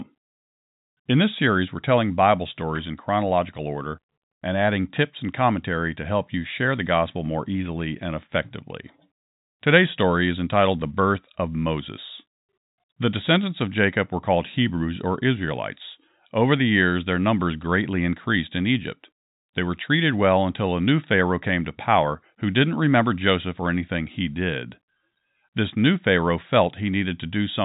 In this series, we're telling Bible stories in chronological order and adding tips and commentary to help you share the gospel more easily and effectively. Today's story is entitled The Birth of Moses. The descendants of Jacob were called Hebrews or Israelites. Over the years, their numbers greatly increased in Egypt. They were treated well until a new Pharaoh came to power who didn't remember Joseph or anything he did. This new Pharaoh felt he needed to do